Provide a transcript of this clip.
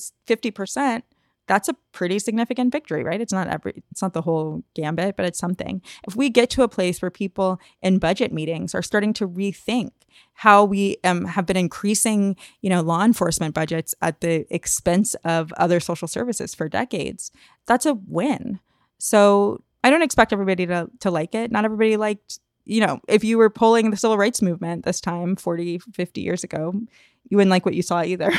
50%, that's a pretty significant victory, right? It's not every it's not the whole gambit, but it's something. If we get to a place where people in budget meetings are starting to rethink how we um, have been increasing, you know, law enforcement budgets at the expense of other social services for decades, that's a win. So I don't expect everybody to to like it. Not everybody liked, you know, if you were polling the civil rights movement this time 40, 50 years ago, you wouldn't like what you saw either.